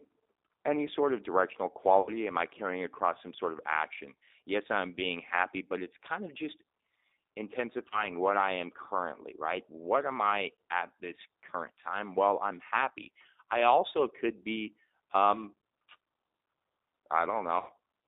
any sort of directional quality? Am I carrying across some sort of action? Yes, I'm being happy, but it's kind of just intensifying what I am currently, right? What am I at this current time? Well, I'm happy. I also could be, um, I don't know,